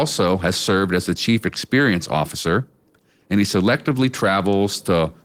also has served as the chief experience officer, and he selectively travels to